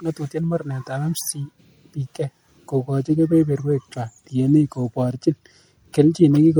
ng'otutiet mornetab MCPK, ko kochi kebeberwekchwak tienik, koborchin kelchin nekikonyor